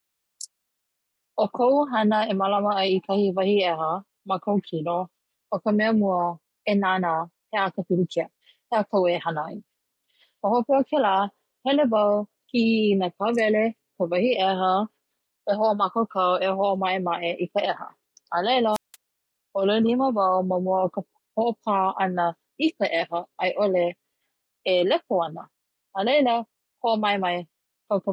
O koʻu hana e m